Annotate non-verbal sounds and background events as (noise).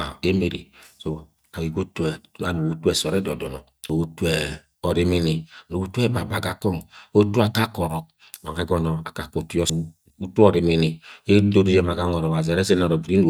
Emere se, angu-eguten onungo utu-ne sọọd edo dọmo anugo utme. Orimini anugo utu-e ebaba gakong utu akake orọk numgo ogomo utu ye umu. Utu orimimi (unintelligible) se nọrọ gulud enugo